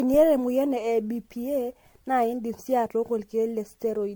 teniata emoyian ee ABPA, na indim si atook ilkeek le steroids.